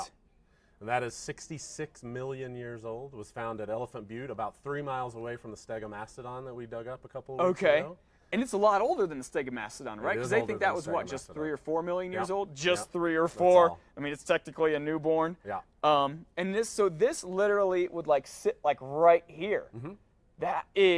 That is 66 million years old. Was found at Elephant Butte, about three miles away from the stegomastodon that we dug up a couple of okay. ago. Okay, And it's a lot older than the stegomastodon, right? Because they think that was what, just three or four million years old? Just three or four. I mean, it's technically a newborn. Yeah. Um, and this, so this literally would like sit like right here. Mm -hmm. That is